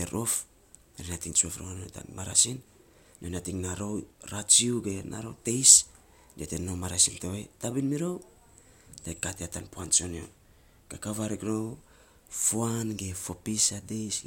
rof. Rof nating tsuef ronyo tan marasin, nyo nating naa rou ratsiu ge naa rou teis, nyo te nom marasin tovei tabin mirou nyo te kat ya tan puan tsonyo. Kaa varin rou fuan ge fopis a des